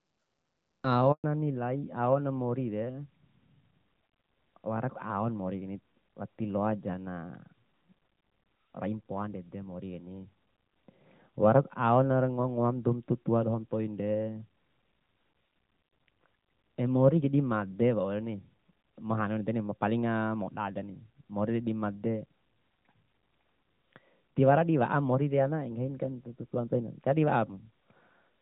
Aona nilai aona morire, wara ku aona morikeni, tiloajana raimpoa ndede morikeni, waraku aona rangoa ngoaba dou ma tua tua ntoinade. Emorike di made waurani, mahanukeni ma paling moda de, morire di made, tiwara di wa'a mori ke ana tiwara di wa'amu.